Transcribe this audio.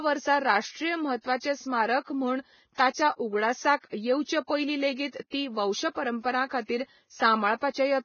वर्सा राश्ट्रीय म्हत्वाचे स्मारक म्हूण ताच्या उगडासाक येवचेपयलीं लेगीत ती वंशपरंपरांखातीर सांबाळपाचे